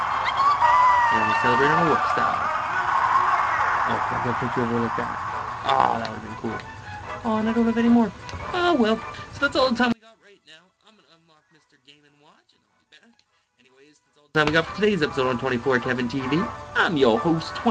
And we celebrate a work style. Oh, I got a picture of her like that. Ah, oh, that would have been cool and I don't have any more. Oh well. So that's all the time we got right now. I'm gonna unlock Mr. Game and Watch, and I'll be back. Anyways, that's all the time we got for today's episode on 24 Kevin TV. I'm your host,